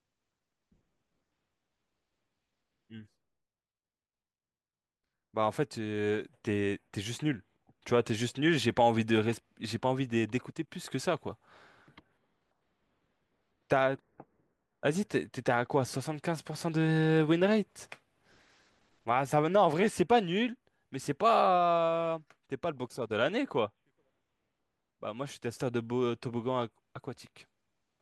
hein. Mm. Bah en fait, euh, t'es t'es juste nul. Tu vois, t'es juste nul, j'ai pas envie de res- j'ai pas envie d'é- d'écouter plus que ça, quoi. T'as vas-y, t'es- t'étais à quoi? 75% de win rate? Bah ça va- non, en vrai, c'est pas nul, mais c'est pas t'es pas le boxeur de l'année, quoi. Bah moi, je suis testeur de bo- toboggan aqu- aquatique.